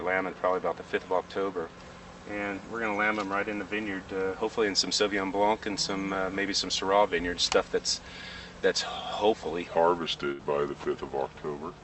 lambing probably about the 5th of October. And we're going to lamb them right in the vineyard, uh, hopefully in some Sauvignon Blanc and some uh, maybe some Syrah vineyard stuff that's that's hopefully harvested by the 5th of October.